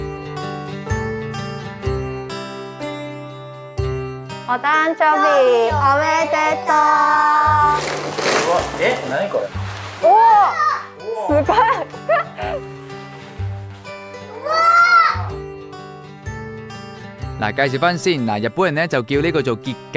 お誕生日おめでとう。うわえ何これ。おおすごい嗱，介紹翻先，嗱，日本人咧就叫呢個做結